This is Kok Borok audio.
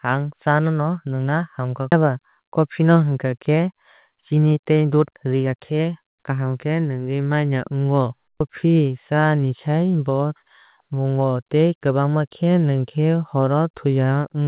aang chano no nwngna Phiaba coffee no hinkhakhe chini tei dudh rwuiya khe kaham khe nwngwui manya ongo. Coffe cha ni sai bo mwnago tei kwbang khe nwng khe horo thuyui